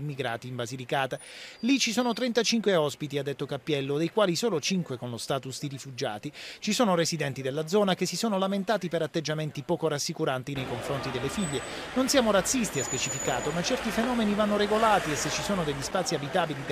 immigrati in Basilicata. Lì ci sono 35 ospiti, ha detto Cappiello, dei quali solo 5 con lo status di rifugiati. Ci sono residenti della zona che si sono lamentati per atteggiamenti poco rassicuranti nei confronti delle figlie. Non siamo razzisti, ha specificato, ma certi fenomeni vanno regolati e se ci sono degli spazi abitabili da